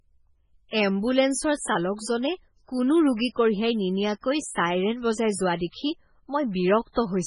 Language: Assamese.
এম্বুলেঞ্চৰ চালকজনে কোনো ৰোগী কঢ়িয়াই নিনিয়াকৈ ছাইৰেন বজাই যোৱা দেখি মই বিৰক্ত